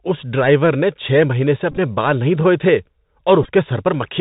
اس driver نے چھ مہینے سے اپنے بال نہیں دھوئے تھے اور اس کے سر پر مکھیاں